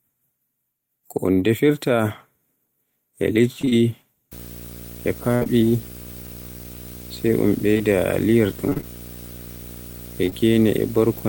ko un defirta e liɗɗi e faɓi sey un ɓeyda liyorɗum e gene e borkonnoje